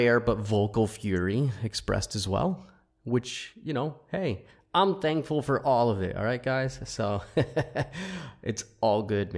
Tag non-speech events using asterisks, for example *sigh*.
but vocal fury expressed as well, which, you know, hey, I'm thankful for all of it. All right, guys. So *laughs* it's all good,